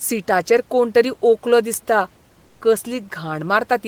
सीटाचेर कोण तरी ओंकलो दिसता, कसली घाण मारता ती